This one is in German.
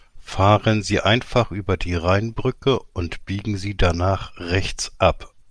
Fahren Sie einfach über die Rheinbrücke und biegen Sie danach rechts ab!